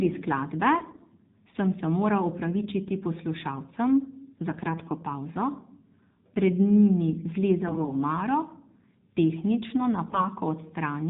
skladbe sem se moral opravičiti poslušalcem za kratko pavzo, pred njimi zlezel v omaro, tehnično napako odstranil